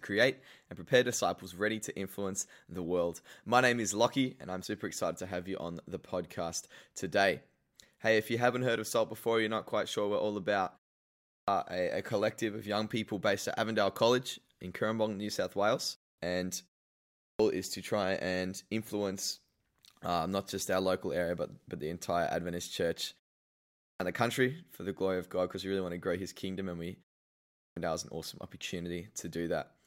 create and prepare disciples ready to influence the world. My name is Lachie, and I'm super excited to have you on the podcast today. Hey, if you haven't heard of Salt before, you're not quite sure what we're all about. are a, a collective of young people based at Avondale College in Cooranbong, New South Wales, and goal is to try and influence uh, not just our local area, but but the entire Adventist church the country for the glory of God because we really want to grow His kingdom, and we we Avondale as an awesome opportunity to do that.